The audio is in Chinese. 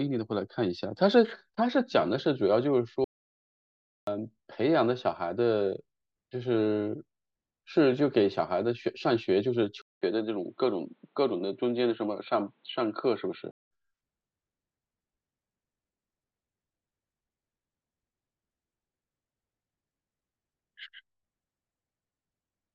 一定得会来看一下。它是它是讲的是主要就是说，培养的小孩的，就是是就给小孩的学上学就是求学的这种各种各种的中间的什么上上课是不是？